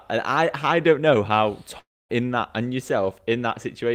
and I I don't know how Tom in that and yourself in that